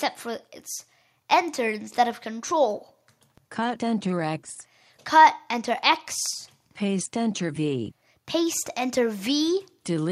for it's enter instead of control. Cut, enter X. Cut, enter X. Paste, enter V. Paste, enter V. Delete,